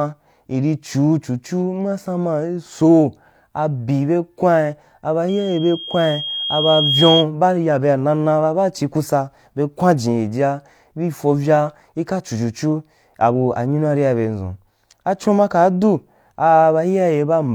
iri chu chu chu masana i so ka abi be kwain a ba iyaye beh kwain aba vyon ba a ri ya beanana ba bauchi kusa, be kwain ijia i fovya i ka chu chu chu abu anyunua ria be mba m achon ma kaa du a a ba uyaye ba